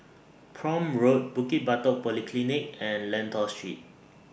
Prome Road Bukit Batok Polyclinic and Lentor Street